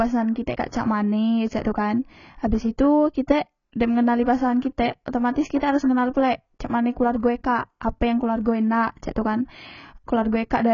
pasangan kitek kak cak mane cak tu kan habis itu kitek dem mengenali pasangan kitek otomatis kitek harus mengenal pulek cak mane keluargo e kak ape yang keluargo e nak cak tu kan keluargo e kak